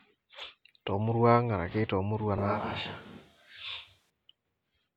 tomurua aang ashu tomurua napaasha